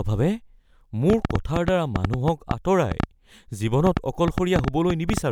মোৰ কথাৰ দ্বাৰা মানুহক আঁতৰাই, জীৱনত অকলশৰীয়া হ'বলৈ নিবিচাৰোঁ।